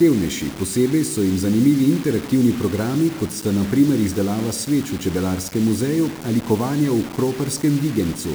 zahtevnejši, posebej so jim zanimivi interaktivni programi, kot sta na primer izdelava sveč v čebelarskem muzeju ali kovanje v kroparskem vigenjcu.